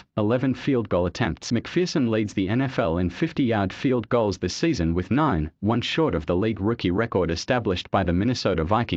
11 field goal attempts. McPherson leads the NFL in 50-yard field goals this season with 9, one short of the league rookie record established by the Minnesota Vikings